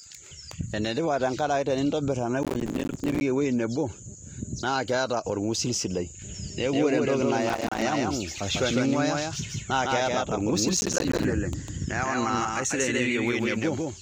Ene tipat tenkaraki tenintobirr... nipik ewuoi nebo, naa keeta orng'usil sidai. Neeku ore entoki nayang'u, aashu ening'uaya, naa keeta orng'usil sidai oleng'. Neaku naa aisidai enipik ewuoi nebo,